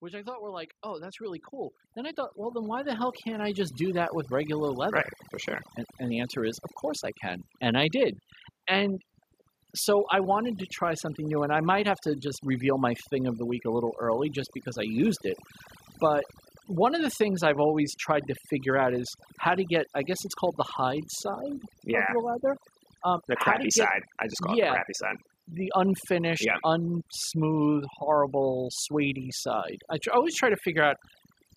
which I thought were like, oh, that's really cool. Then I thought, well, then why the hell can't I just do that with regular leather? Right, for sure. And, and the answer is, of course I can. And I did. And so I wanted to try something new, and I might have to just reveal my thing of the week a little early just because I used it. But one of the things I've always tried to figure out is how to get, I guess it's called the hide side yeah. of the leather. Um, the crappy get, side. I just call yeah, it the crappy side. The unfinished, yeah. unsmooth, horrible, suedey side. I tr- always try to figure out